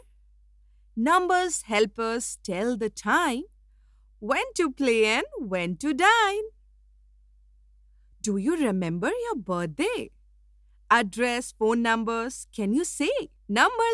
Numbers help us tell the time when to play and when to dine. Do you remember your birthday? Address, phone numbers, can you say? Numbers